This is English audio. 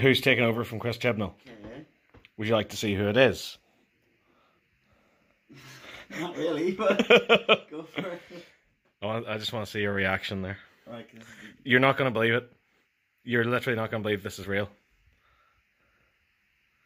Who's taken over from Chris Chibnall? Okay. Would you like to see who it is? Not really, but go for it. I, just want to see your reaction there. Right, You're not going to believe it. You're literally not going to believe this is real.